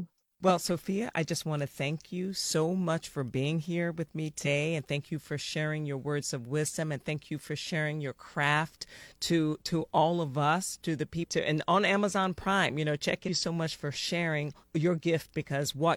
Well, Sophia, I just want to thank you so much for being here with me today and thank you for sharing your words of wisdom and thank you for sharing your craft to to all of us, to the people to and on Amazon Prime, you know, check you so much for sharing your gift because what